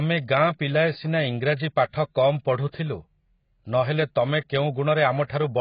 ଆମେ ଗାଁ ପିଲାଏ ସିନା ଇଂରାଜି ପାଠ କମ୍ ପଢ଼ୁଥିଲୁ, ନହେଲେ ତମେ କେଉଁଗୁଣରେ ଆମଠାରୁ